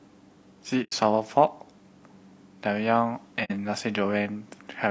sweet sour pork Tang Yuen and Nasi Goreng Kerang